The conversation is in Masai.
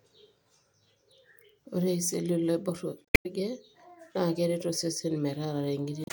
ore iseli loibor losarge na keret osesen metarare engitirata.